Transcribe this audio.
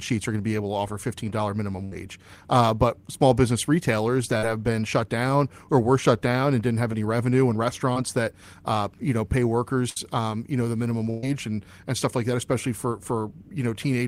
Sheetz are going to be able to offer $15 minimum wage. Uh, but small business retailers that have been shut down or were shut down and didn't have any revenue and restaurants that, uh, you know, pay workers, um, you know, the minimum wage and, and stuff like that, especially for, for you know, teenagers